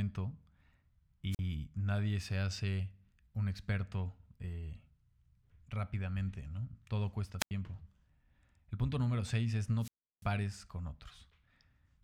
momento y nadie se hace un experto eh, rápidamente, ¿no? Todo cuesta tiempo. El punto número 6 es no compares con otros.